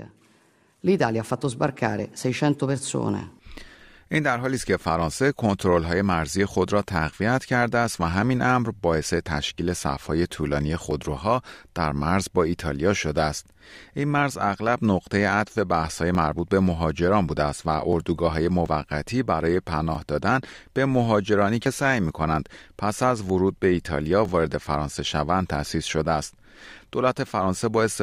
L'Italia ha fatto sbarcare 600 persone. این در حالی است که فرانسه کنترل مرزی خود را تقویت کرده است و همین امر باعث تشکیل صفهای طولانی خودروها در مرز با ایتالیا شده است این مرز اغلب نقطه عطف بحث های مربوط به مهاجران بوده است و اردوگاه های موقتی برای پناه دادن به مهاجرانی که سعی می کنند پس از ورود به ایتالیا وارد فرانسه شوند تأسیس شده است دولت فرانسه با